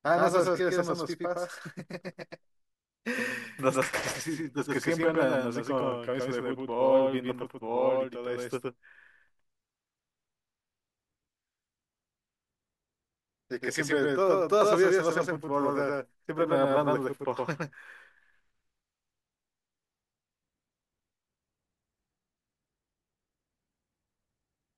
Ah, ¿no sabes quiénes son los FIFAs? Los que, sí- los que siempre andan así con camisa de fútbol, viendo fútbol y todo esto. De que siempre, todo, toda su vida se basa en fútbol, o sea, siempre andan hablando de fútbol.